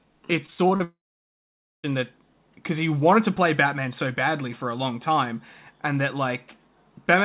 it sort of that because he wanted to play Batman so badly for a long time, and that like Batman